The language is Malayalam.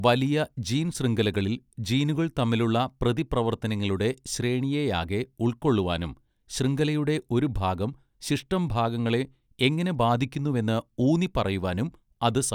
വലിയ ജീൻശൃംഖലകളിൽ ജീനുകൾ തമ്മിലുള്ള പ്രതിപ്രവർത്തനങ്ങളുടെ ശ്രേണിയെയാകെ ഉൾക്കൊള്ളുവാനും, ശൃംഖലയുടെ ഒരു ഭാഗം ശിഷ്ടം ഭാഗങ്ങളെ എങ്ങനെ ബാധിക്കുന്നുവെന്ന് ഊന്നിപ്പറയുവാനും അത്